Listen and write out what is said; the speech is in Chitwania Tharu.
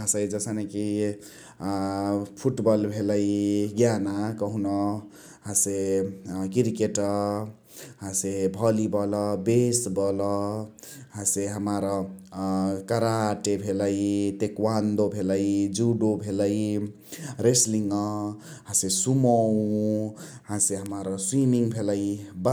हसै जसने कि अ फूट बल भेलइ ज्ञाना कहुन । हसे क्रीकेट, हसे भलिबल हसे बेस बल । हसे हमार कराटे भेलइ तेक्वान्डो भेलइ, जुडो भेलइ, रेसालीङ्, हसे सुमोउ । हसे हमार स्विमिङ्,